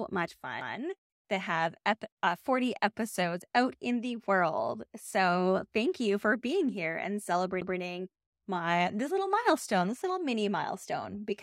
much fun to have ep- uh, 40 episodes out in the world. So, thank you for being here and celebrating my this little milestone, this little mini milestone